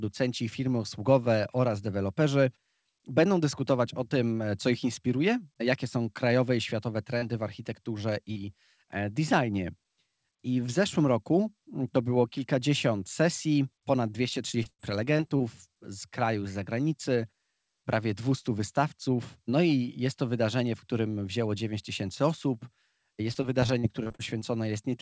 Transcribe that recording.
producenci, firmy usługowe oraz deweloperzy będą dyskutować o tym, co ich inspiruje, jakie są krajowe i światowe trendy w architekturze i e, designie. I w zeszłym roku mm, to było kilkadziesiąt sesji, ponad 230 prelegentów z kraju, z zagranicy, prawie 200 wystawców. No i jest to wydarzenie, w którym wzięło 9 tysięcy osób. Jest to wydarzenie, które poświęcone jest nie